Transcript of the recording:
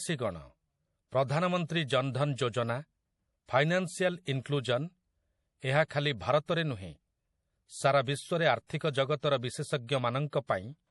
ଦେଶବାସୀଗଣ, Pradhan Mantri Jan Dhan Yojana, financial inclusion, ଏହା ଖାଲି ଭାରତରେ ନୁହେଁ, ସାରା ବିଶ୍ୱରେ ଆର୍ଥିକ ଜଗତର ବିଶେଷଜ୍ଞମାନଙ୍କ ପାଇଁ